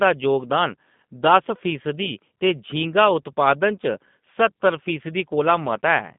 दा जोगदान दस फीसदी ते झींगा उत्पादन च स्हत्तर फीसदी कोला मता ऐ।